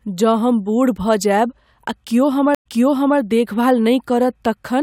जँ हम बूढ़ भऽ जायब आ क्यौ हमर देखभाल नहि करत तखन?